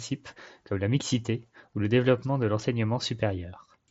principes comme la mixité, ou le développement de l'enseignement supérieur.